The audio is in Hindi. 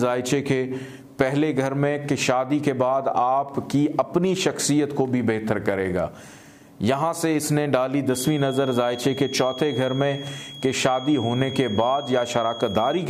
जायचे के पहले घर में कि शादी के बाद आपकी अपनी शख्सियत को भी बेहतर करेगा यहाँ से इसने डाली दसवीं नज़र जायचे के चौथे घर में कि शादी होने के बाद या शराकत दारी